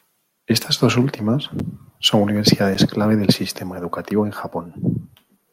Estas dos últimas, son universidades clave del sistema educativo en Japón.